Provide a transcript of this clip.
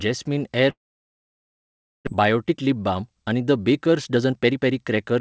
jasmine air , Biotique lip balm आनी the bakers dozen peri peri crackers